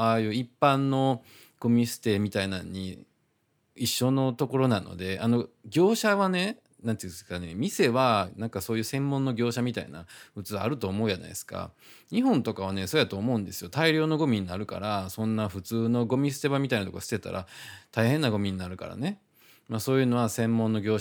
ああいう一般のゴミ捨てみたいなのに一緒のところなのであの業者はねなんていうんですかね店はなんかそういう専門の業者みたいな器あると思うじゃないですか日本とかはねそうやと思うんですよ大量のゴミになるからそんな普通のゴミ捨て場みたいなとこ捨てたら大変なゴミになるからねまあ、そういうのは専門の業